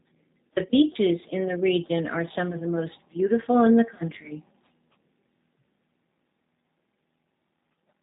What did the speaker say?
The beaches in the region are some of the most beautiful in the country.